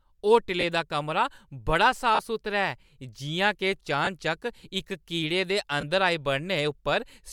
होटलै दा कमरा बड़ा साफ-सुथरा ऐ, जिʼयां के चान-चक्क इक कीड़े अंदर आई बड़ने उप्पर